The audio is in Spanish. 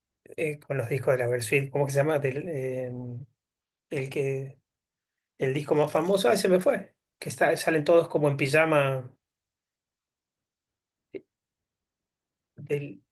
eh, con los discos de la Versuit, ¿cómo que se llama? Del, eh, el que, el disco más famoso, ah, ese me fue, que está, salen todos como en pijama, eh, del,